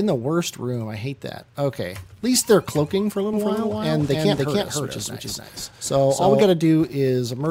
in the worst room. I hate that. Okay. At least they're cloaking for a little while, and they can't hurt us, which is nice. So all we got to do is murder